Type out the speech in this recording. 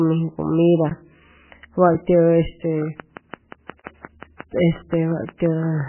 mij ncomida, wa'tyä este este wa'ktya